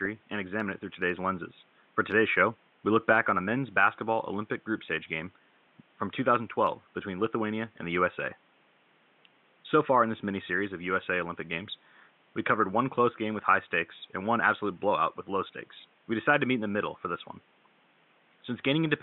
history and examine it through today's lenses. For today's show, we look back on a men's basketball Olympic group stage game from 2012 between Lithuania and the USA. So far in this mini series of USA Olympic Games, we covered one close game with high stakes and one absolute blowout with low stakes. We decided to meet in the middle for this one. Since gaining